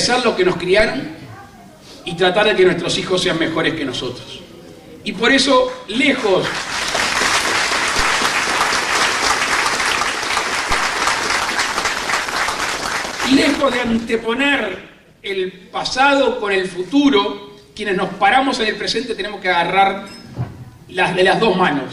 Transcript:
lo que nos criaron y tratar de que nuestros hijos sean mejores que nosotros. Y por eso, lejos lejos de anteponer el pasado con el futuro, quienes nos paramos en el presente tenemos que agarrar las de las dos manos.